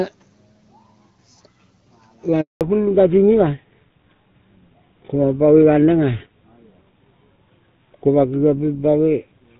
mae kulung kating ima kingong pangoi galnenga komang kengiong ping pangoi